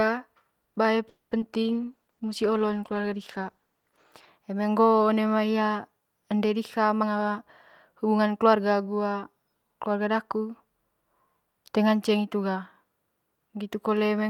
ga bae musi olon keluarga diha eme ngo ga ende diha manga hubungan keluarga agu keluarga daku toe ngaceng hitu ga ngitu kole